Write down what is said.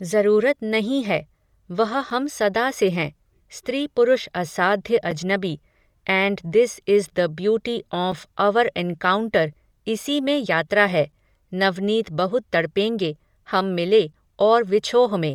ज़रूरत नहीं है, वह हम सदा से हैं, स्त्रीपुरुष असाध्य अजनबी, and this is the beauty of our encounter, इसी में यात्रा है, नवनीत बहुत तड़पेंगे, हम मिले, और विछोह में